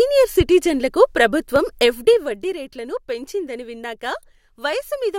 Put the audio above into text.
senior సిటిజన్లకు ప్రభుత్వం FD వడ్డీ రేట్లను పెంచిందని విన్నాక వయసు మీద